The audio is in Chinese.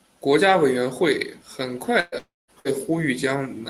国家委员会很快的被呼吁将